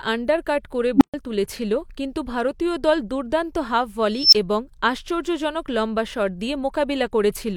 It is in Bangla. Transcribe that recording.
আন্ডারকাট করে তুলেছিল, কিন্তু ভারতীয় দল দুর্দান্ত হাফ ভলি এবং আশ্চর্যজনক লম্বা শট দিয়ে মোকাবিলা করেছিল।